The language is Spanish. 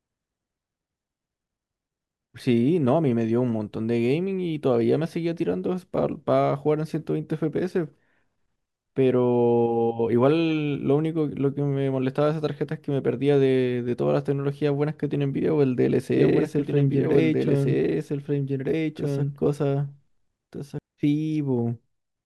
Sí, no, a mí me dio un montón de gaming y todavía me seguía tirando para jugar en 120 FPS. Pero igual lo único lo que me molestaba de esa tarjeta es que me perdía de, de todas las tecnologías buenas que tiene Nvidia, o el DLSS, el Frame Generation, todas esas cosas. Sí, po,